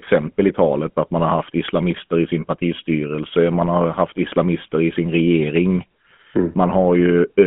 exempel i talet, att man har haft islamister i sin partistyrelse, man har haft islamister i sin regering. Mm. Man har ju